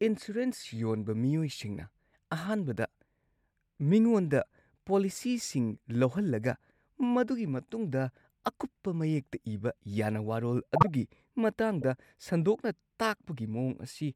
insurance ꯌꯣꯟꯕ ꯃꯤꯑꯣꯏꯁꯤꯡꯅ ꯑꯍꯥꯟꯕꯗ ꯃꯤꯉꯣꯟꯗ ꯄꯣꯂꯤꯁꯤꯁꯤꯡ ꯂꯧꯍꯜꯂꯒ ꯃꯗꯨꯒꯤ ꯃꯇꯨꯡꯗ ꯑꯀꯨꯞꯄ ꯃꯌꯦꯛꯇ ꯏꯕ ꯌꯥꯅ ꯋꯥꯔꯣꯜ ꯑꯗꯨꯒꯤ ꯃꯇꯥꯡꯗ ꯁꯟꯗꯣꯛꯅ ꯇꯥꯛꯄꯒꯤ ꯃꯋꯣꯡ ꯑꯁꯤ